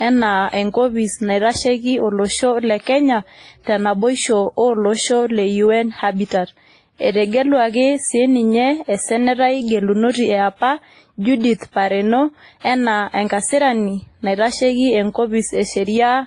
enaa enkopis naitasheki olosho le Kenya, tenaboisho oloshon le UN Habbitat. Etegeluaki sininye e senatai gelunoti eapa, Judith Pareno, enaa enkasirani naitasheki enkopis e sheria